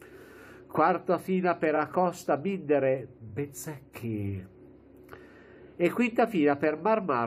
Quarta fila per Acosta, Binder e Bezzecchi. E quinta fila per Mar